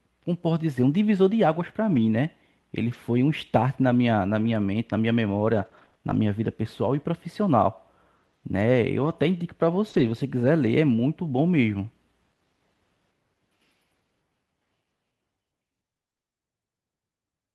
como posso dizer, um divisor de águas para mim, né? Ele foi um start na minha, na minha mente, na minha memória, na minha vida pessoal e profissional, né? Eu até indico para você, se você quiser ler, é muito bom mesmo.